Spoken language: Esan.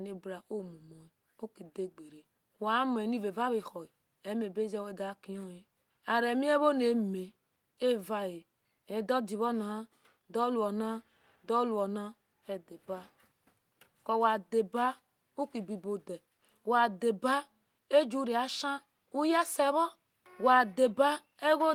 umuhuo ukidagere weavini vareahu emibezewemahien aramihoname ave adodioni duwani edaba cuses wemeba ukibibodia wedaba acreashie uyasivo wedeba